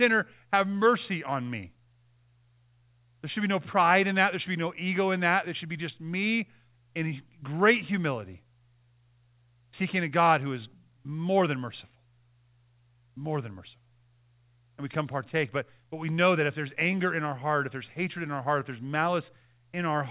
sinner. Have mercy on me. There should be no pride in that. There should be no ego in that. There should be just me in great humility, seeking a God who is more than merciful more than merciful. And we come partake. But, but we know that if there's anger in our heart, if there's hatred in our heart, if there's malice in our